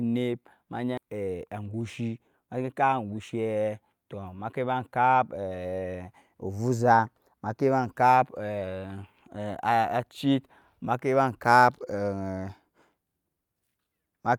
enɛp magɛ angushi maki kap angushi makin ba kap ovuza makin ba kap achiɛ makin ba